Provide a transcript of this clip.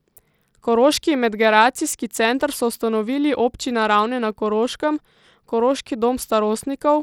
Koroški medgeracijski center so ustanovili Občina Ravne na Koroškem, Koroški dom starostnikov